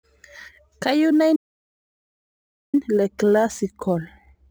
kayieu nainining' le classical